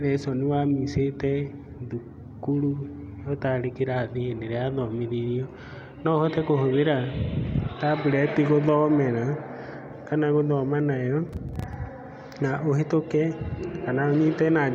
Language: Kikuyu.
resoni wamicĩte thukuru, ũtari kĩrathi hĩndĩ ĩrĩa yathomithirio no ũhote kũhũthĩra tabureti gũthomera kana gũthoma nayo na ũhĩtũke, na ũnyite na